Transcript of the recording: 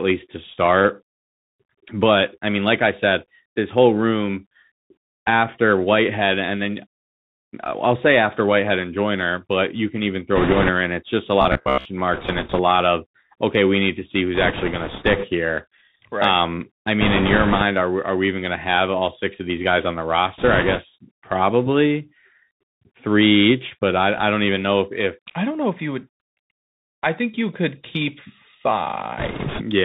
least to start. But I mean, like I said, this whole room after Whitehead, and then uh, I'll say after Whitehead and Joyner, but you can even throw Joyner in. It's just a lot of question marks, and it's a lot of okay, we need to see who's actually going to stick here. Right. Um, I mean, in your mind, are are we even going to have all six of these guys on the roster? I guess probably three each, but I, I don't even know if, if I don't know if you would. I think you could keep five.